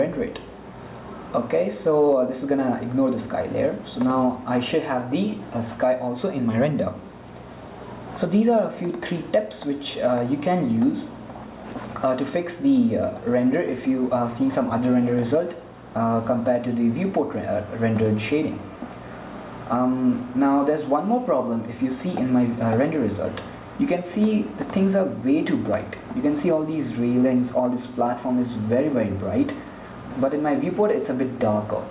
render it okay so uh, this is gonna ignore the sky layer so now I should have the uh, sky also in my render so these are a few three tips which uh, you can use uh, to fix the uh, render if you are seeing some other render result uh, compared to the viewport re rendered shading um, now there's one more problem if you see in my uh, render result. You can see the things are way too bright. You can see all these railings, all this platform is very very bright. But in my viewport it's a bit darker.